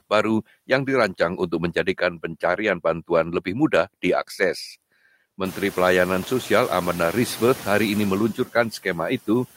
baru yang dirancang untuk menjadikan pencarian bantuan lebih mudah diakses. Menteri Pelayanan Sosial Amanda Risworth hari ini meluncurkan skema itu